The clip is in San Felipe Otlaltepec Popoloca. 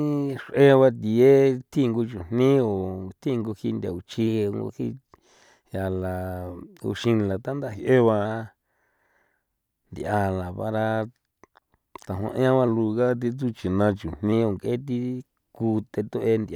egua thie thingu chujni o thingu jinde uchi ngu nguji ya la uxin la thanda 'ieba nd'ia la bara thajuan eba lugar ndithu chena chujni o nk'e thi kutent'ue nd'ia.